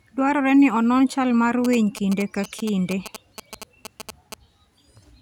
Dwarore ni onon chal mar winy kinde ka kinde.